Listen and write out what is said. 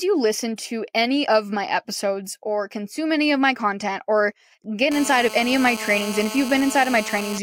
you listen to any of my episodes or consume any of my content or get inside of any of my trainings, and if you've been inside of my trainings,